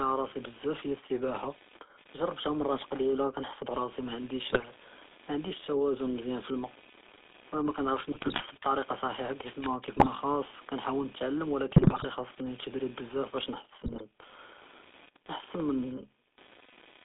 רַאסִי בְּזַאף הִי אֶלסְּבָּاحָה, גַ'רַבְתְהَا מְרָאת קְלִילָה, כַּאנְחִס בְּרַאסִי מַעַנְדִיש אַה מַעַנְדִיש תַּוְזּוֹן מְזְיַאן פִּלְמַא רַאח מַאקַאנְעַרַףְש נִתְנַפַּס בְּטַרִיקַה Ṣְحִیحָה כִּיף מַא כִּיף מַא חַאṣּ כַּאנְחَاوַּל נִתְעַלְּם וּלָקִין בַּאקִי חַאַסְּנִי תְּדְרִיב בְּזַאף בַּאש נְحַسֵּּן נְحַסֵּן מִן